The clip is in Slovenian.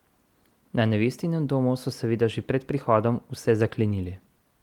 Na nevestinem domu so seveda že pred prihodom vse zaklenili.